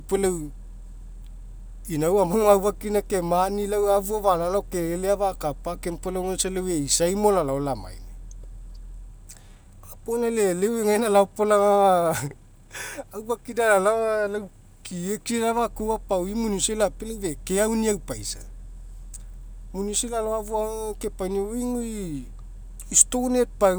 puo lau aga inau amau aga aufakina kemani'i lau afugao falalao kelele ao afakapa keoma puo lau aga isa lau eisai mo lalao lamaimai. Gapuo lau gaina e'eleuai gaina laopolaga aufakina lalao aga lau kiekie lau afakuau apaoi muni'isai lapea aga lau feke auniau paisa muni'isai lalao afuagao gai aga kepaininau oi aga oi stone head